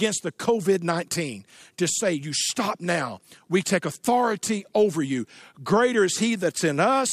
against the COVID 19 to say, You stop now. We take authority over you. Greater is He that's in us